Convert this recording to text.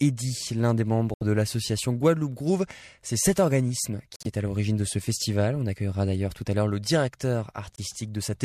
Eddy, l'un des membres de l'association Guadeloupe Groove. C'est cet organisme qui est à l'origine de ce festival. On accueillera d'ailleurs tout à l'heure le directeur artistique de cet